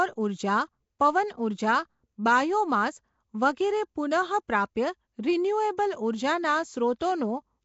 ઊર્જા, પવન ઊર્જા, બાયોમાસ વગેરે પુનઃ પ્રાપ્ય રીન્યુએબલ ઊર્જાના સ્ત્રોતોનો,